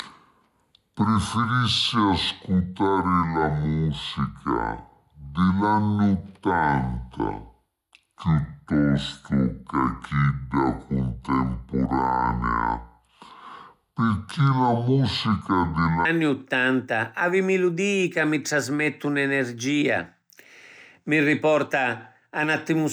Prifirissi ascutari la musica di l’anni uttanta chiuttostu ca chidda cuntempuranea pirchì la musica di l’anni uttanta havi miludii ca mi trasmettunu energia. Mi riporta a n’attimusfera